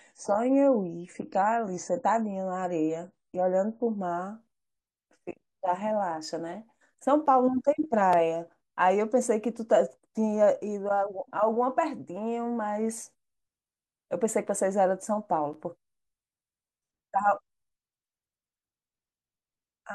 Só em eu ir, ficar ali sentadinha na areia e olhando por mar, já relaxa, né? São Paulo não tem praia. Aí eu pensei que tu tá- tinha ido a algum- alguma pertinho, mas eu pensei que vocês eram de São Paulo. Porque tá,